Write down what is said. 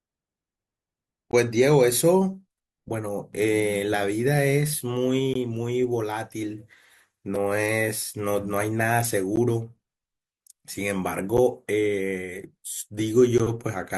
Pues Diego, eso, bueno, eh, la vida es muy, muy volátil, no es, no, no hay nada seguro. Sin embargo, eh, s- digo yo, pues acá